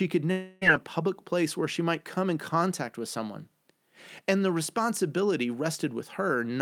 could never in a public place where she might come in contact with someone and the responsibility rested with her